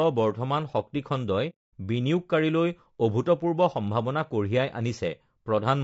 বৰ্ধমান শক্তি খণ্ডই বিনিয়োগকাৰীলৈ অভূতপূৰ্ব সম্ভাৱনা কঢ়িয়াই আনিছেঃ